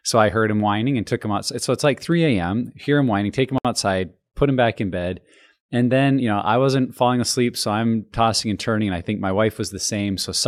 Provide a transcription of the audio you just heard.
so I heard him whining and took him outside. So it's like 3 a.m. Hear him whining, take him outside, put him back in bed. And then, you know, I wasn't falling asleep, so I'm tossing and turning. And I think my wife was the same. So